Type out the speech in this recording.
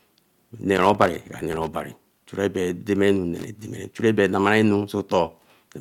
nero obari nka nee obari ebe deree anu, chure bey nameru sey otor,